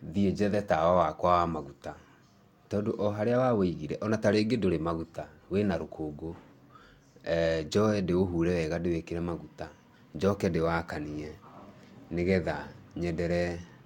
thiĩ njethe tawa wakwa wa maguta. Tondũ o harĩa wa wũigire o na ta rĩngĩ ndũrĩ na maguta wĩna rũkũngũ. Njoe ndĩũhure wega ndĩwĩkĩre maguta, njoke ndĩwakanie nĩgetha nyenderee